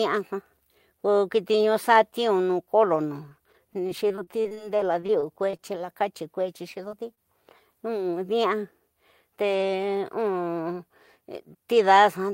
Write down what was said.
di'axa ku kitiñu xa tiünu, xidote nde lo di'u kuetyi, la katyi kuetyi xidoti di'ate tidaa xa